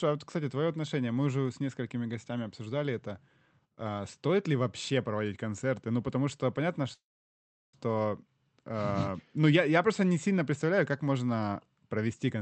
а от, кстати, твоє отношение, Ми вже з несколькими гостями обсуждали це. А, стоит ли вообще проводить концерты? Ну, потому что понятно, что... Э, ну, я, я просто не сильно представляю, как можно провести